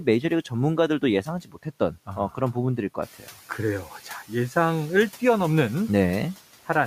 메이저리그 전문가들도 예상하지 못했던 어, 아. 그런 부분들일 것 같아요. 그래요. 자. 자, 예상을 뛰어넘는 네. 파란